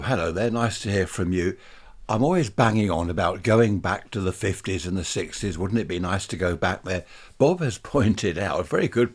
hello there. Nice to hear from you. I'm always banging on about going back to the 50s and the 60s. Wouldn't it be nice to go back there? Bob has pointed out, a very good